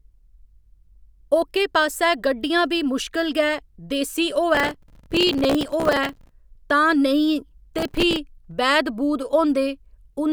ओह्के पास्सै गड्डियां बी मुश्कल गै, देसी होवै, फ्ही नेईं होवै तां नेईं ते फ्ही बैध बूध होंदे,